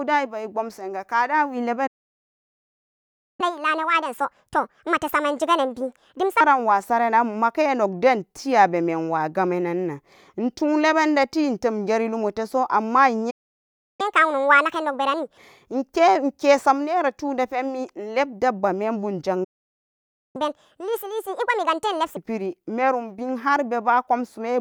da iba xibumsan ga kada welebanan ilane waden so nmate saman segananbe dem saran nokwa saran nan ga make nok den teya be me nowa gamannanan tonleban dale ingete lomo tego amma inyene kannok wanaga ran i inte kesamrera rona tanme inlep dabba min inzan ben ileseleshi ibumsaniga har be